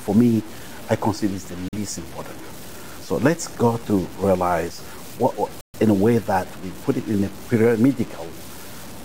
for me, I consider it the least important. So let's go to realize what, what, in a way that we put it in a pyramidal,